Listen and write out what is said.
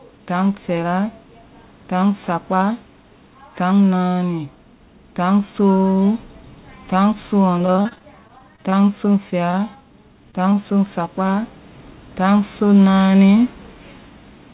tan fɛla. tan sakpa. tan naani. Tan soolu. tan son lɔndɔ. tan son fɛla. tan son sakpa. tan son naani.